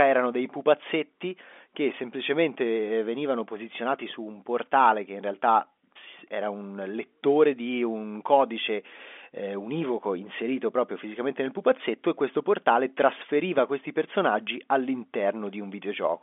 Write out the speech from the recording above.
erano dei pupazzetti che semplicemente eh, venivano posizionati su un portale che in realtà era un lettore di un codice eh, univoco inserito proprio fisicamente nel pupazzetto e questo portale trasferiva questi personaggi all'interno di un videogioco.